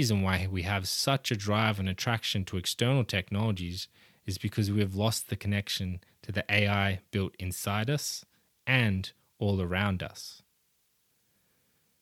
why we have such a drive and attraction to external technologies is because we have lost the connection to the AI built inside us and all around us.